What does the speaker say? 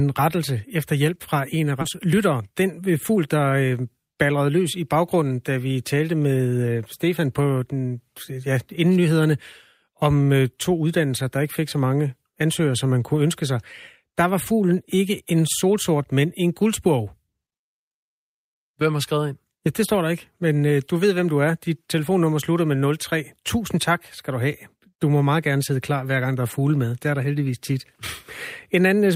en rettelse efter hjælp fra en af morgens lyttere. Den fugl, der øh, ballerede løs i baggrunden, da vi talte med øh, Stefan på den, ja, inden nyhederne om øh, to uddannelser, der ikke fik så mange ansøgere, som man kunne ønske sig. Der var fuglen ikke en solsort, men en guldsborg. Hvem har skrevet ind? Ja, det står der ikke, men øh, du ved, hvem du er. Dit telefonnummer slutter med 03. Tusind tak skal du have. Du må meget gerne sidde klar, hver gang der er fugle med. Det er der heldigvis tit. En anden